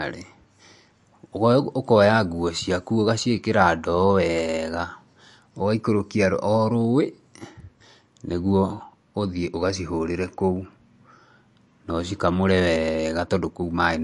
rĩ, ũkoya nguo ciaku ũgaciĩkira ndoo weega ũgaikũrũkia o rũĩ, nĩguo ũthiĩ ũgacihũrĩre kũu na ũcikamũre weega tondũ kũu maĩ